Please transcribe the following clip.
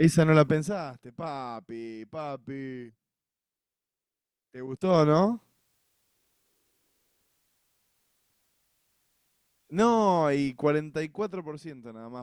Esa no la pensaste, papi, papi. ¿Te gustó, no? No, y 44% nada más,